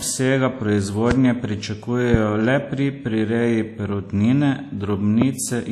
obsega proizvodnje pričakujejo le pri prireji perutnine, drobnice